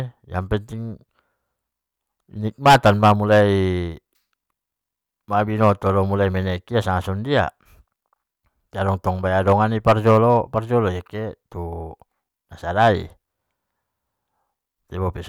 naponting i nikmatan ma, maiboto do mulai sian menek iba sanga son dia. tain tong adpng dongan i parjolo ia kehe tubagas ni ilahi, tai bope